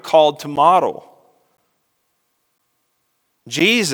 called to model. Jesus